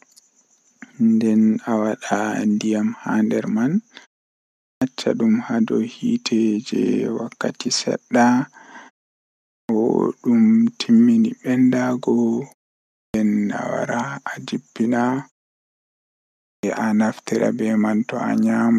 faamugol